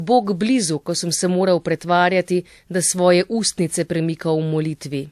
Bog blizu, ko sem se moral pretvarjati, da svoje ustnice premikam v molitvi?